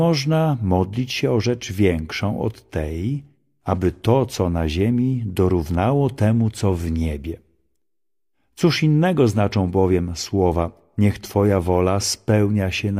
można modlić się o rzecz większą od tej, aby to, co na ziemi, dorównało temu, co w niebie? Cóż innego znaczą bowiem słowa: Niech Twoja wola spełnia się